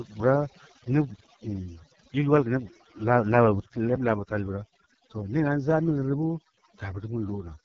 yil ulalgeu neb laa bu tal bura, too nea n za’ neugeu reu boo, taa, butu kun lo’na